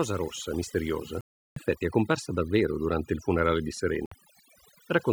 rosa rossa misteriosa, effetti è comparsa davvero durante il funerale di Serena.